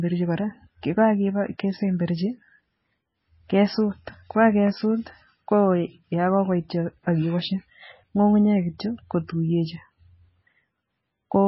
Koraa yekakesemberchi kesut, kokakesut koityo ak kewoshi ngungunyek kityok kituyechi ko